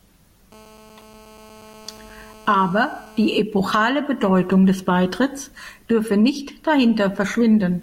Aber die epochale Bedeutung des Beitritts dürfe nicht dahinter verschwinden.